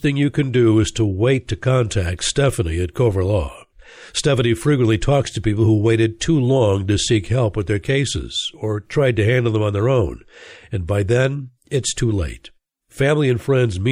thing you can do is to wait to contact Stephanie at Cover Law. Stephanie frequently talks to people who waited too long to seek help with their cases or tried to handle them on their own, and by then it's too late. Family and friends mean